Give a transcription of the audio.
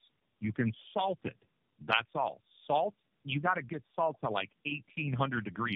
You can salt it. That's all. Salt, you got to get salt to like 1800 degrees